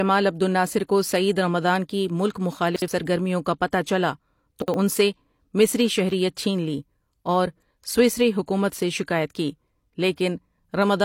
جمال Abdel Nasser کو Saeed Ramadan کی ملک مخالف سرگرمیوں کا پتہ چلا تو ان سے مصری شہریت چھین لی اور سویسری حکومت سے شکایت کی لیکن رمضان